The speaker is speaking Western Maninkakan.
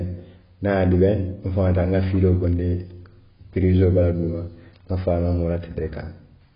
niŋ a ye a dibeŋ, n faŋo ye taa n ŋa fiiloolu bondi piriisoo bala duuma, n ŋa faanoo muura telee kaŋ